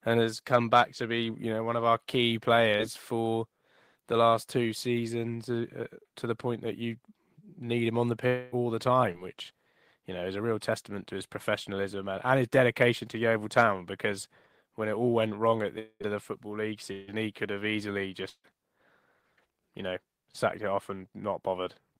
and has come back to be you know one of our key players for the last two seasons uh, uh, to the point that you need him on the pitch all the time, which you know is a real testament to his professionalism and, and his dedication to Yeovil Town. Because when it all went wrong at the of the football league season, he could have easily just you know sacked it off and not bothered.